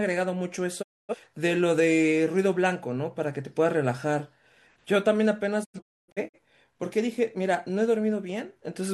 agregado mucho eso de lo de ruido blanco, ¿no? Para que te puedas relajar. Yo también apenas lo probé porque dije, mira, no he dormido bien, entonces